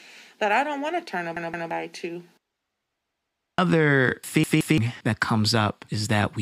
that I don't want to turn a blind eye to. Another thing that comes up is that we